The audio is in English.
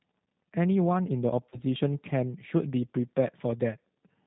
anyone in the opposition camp should be prepared for that